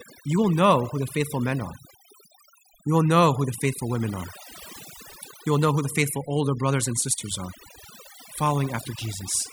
you will know who the faithful men are. You will know who the faithful women are. You will know who the faithful older brothers and sisters are, following after Jesus.